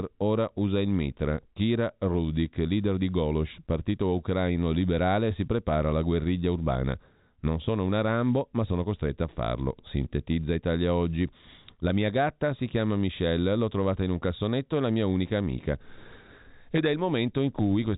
ora usa il mitra. Kira Rudik, leader di Golosh, partito ucraino liberale, si prepara alla guerriglia urbana. Non sono una Rambo, ma sono costretta a farlo, sintetizza Italia Oggi. La mia gatta si chiama Michelle, l'ho trovata in un cassonetto, è la mia unica amica ed è il momento in cui questa